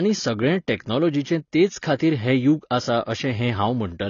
आनी सगळें टॅक्नोलोजीचें तेच खातीर हें यूग आसा अशें हे हांव म्हणटलें.